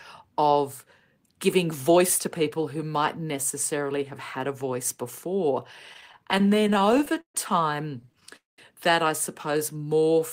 of giving voice to people who might necessarily have had a voice before. And then over time, that I suppose morphed